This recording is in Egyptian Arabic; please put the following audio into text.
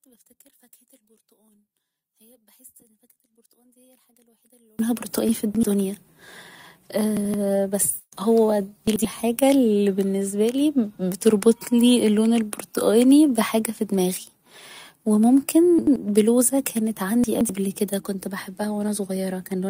بفتكر فاكهة البرتقان هي بحس ان فاكهة البرتقان دي هي الحاجة الوحيدة اللي لونها برتقاني في الدنيا بس هو دي الحاجة اللي بالنسبالي بتربطلي اللون البرتقاني بحاجة في دماغي و ممكن بلوزة كانت عندي قبل كده كنت بحبها وانا صغيرة كان